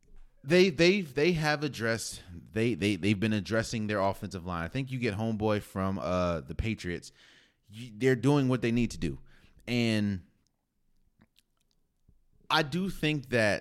They they they have addressed they they they've been addressing their offensive line. I think you get homeboy from uh the Patriots. You, they're doing what they need to do, and I do think that